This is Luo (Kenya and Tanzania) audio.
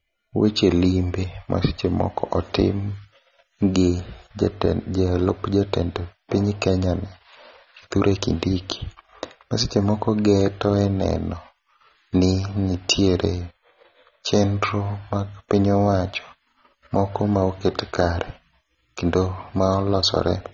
weche limbe masechemoko otim gi jalup jatend piny Kenyani Kithure Kindiki, masechemoko geto e nenoni nitiere chenro mapiny owacho moko maoket kare, kendo maolosore